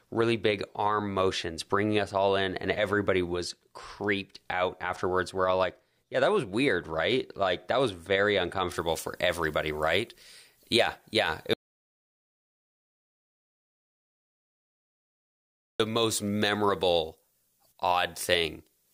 really big arm motions, bringing us all in, and everybody was creeped out afterwards. We're all like, yeah, that was weird, right? Like that was very uncomfortable for everybody, right? Yeah, yeah, it the most memorable odd thing